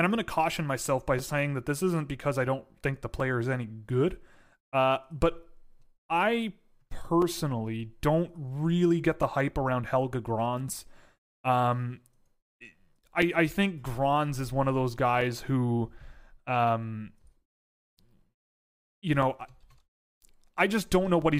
I'm going to caution myself by saying that this isn't because I don't think the player is any good, uh, but I personally don't really get the hype around Helge Grans. Um, I, I think Grans is one of those guys who, um, you know, I just don't know what he's